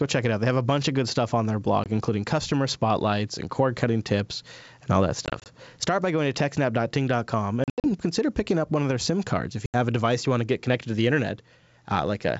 go check it out. They have a bunch of good stuff on their blog, including customer spotlights and cord cutting tips and all that stuff. Start by going to techsnap.ting.com and then consider picking up one of their SIM cards if have a device you want to get connected to the internet uh, like a